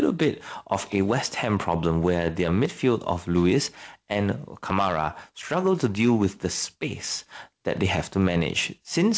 little bit of a West Ham problem where their midfield of Luiz and Kamara struggle to deal with the space that they have to manage since